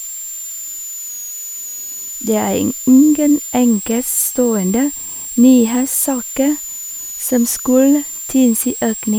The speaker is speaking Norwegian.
- Det er ingen enkeltstående nyhetssaker som skulle tilsi økning.